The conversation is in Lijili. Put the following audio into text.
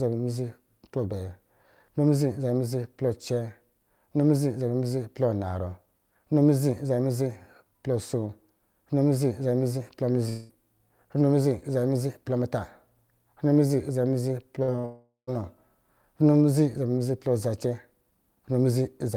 zabɛ mizi plɔ abɛɛ, runo mizi ɔsɔ̄ zabɛ mizi plɔ acɛɛ, runo mizi ɔsɔ̄ zabɛ mizi plɔ anarɔ, runo mizi ɔsɔ̄ zabɛ mizi plɔ asoo, runo mizi ɔsɔ̄ zabɛ mizi plɔ mizi, runo mizi ɔsɔ̄ zabɛ mizi plɔ muta, runo mizi ɔsɔ̄ zabɛ mizi plɔ renɔ, runo mizi ɔsɔ̄ zabɛ mizi plɔ zacɛɛ, runo mizi ɔsɔ̄